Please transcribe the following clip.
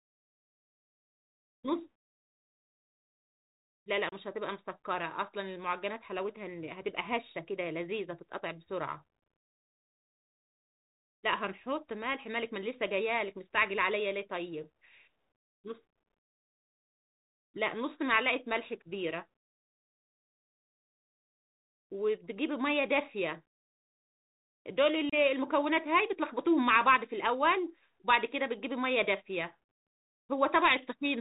نص لا لا مش هتبقى مسكرة أصلا المعجنات حلاوتها إن هتبقى هشة كده لذيذة تتقطع بسرعة لا هنحط ملح مالك من لسه جايالك مستعجل عليا ليه طيب نص لا نص معلقة ملح كبيرة وبتجيبي مية دافية دول اللي- المكونات هاي بتلخبطوهم مع بعض في الأول وبعد كده بتجيبي مية دافية هو تبع التخمير